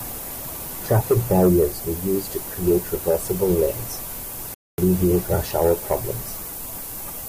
Traffic barriers were used to create reversible lanes, alleviate rush hour problems.